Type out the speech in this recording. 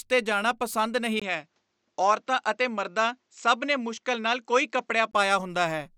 'ਤੇ ਜਾਣਾ ਪਸੰਦ ਨਹੀਂ ਹੈ। ਔਰਤਾਂ ਅਤੇ ਮਰਦਾਂ ਸਭ ਨੇ ਮੁਸ਼ਕਿਲ ਨਾਲ ਕੋਈ ਕੱਪੜਿਆ ਪਾਇਆ ਹੁੰਦਾ ਹੈ।